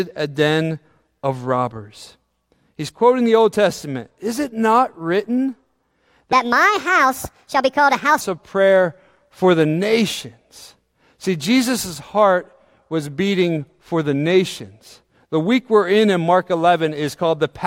it a den of robbers. He's quoting the Old Testament. Is it not written? that my house shall be called a house of prayer for the nations. See, Jesus' heart was beating for the nations. The week we're in in Mark 11 is called the